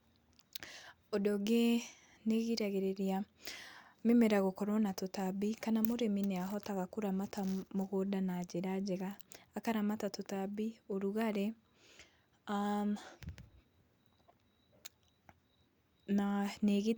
Ũndũ ũngi nĩĩrigagĩrĩria mĩmera gũkorwo na tũtambi kana mũrĩmi nĩahotaga kũramata mũgũnda na njĩra njega. Akaramata tũtambi, ũrugarĩ aah na